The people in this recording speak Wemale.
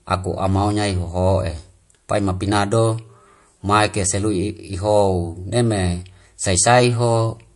aku amau nyai hoho'e. Pai mapina do, maike selui iho neme sai sai ho